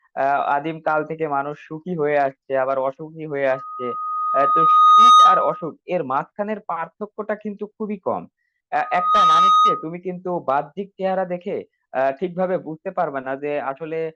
আহ, আদিম কাল থেকে মানুষ সুখী হয়ে আসছে আবার অসুখী হয়ে আসছে আহ, তো সুখ আর অসুখ এর মাঝখানের পার্থক্যটা কিন্তু খুবই কম আহ, একটা মানুষকে তুমি কিন্তু বাহ্যিক চেহারা দেখে আহ, ঠিকভাবে বুঝতে পারবে না যে আসলে